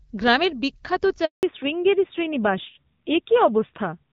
গ্রামের বিখ্যাত চাষী শ্রীঙ্গেরি শ্রীনিবাস, এ কী অবস্থা!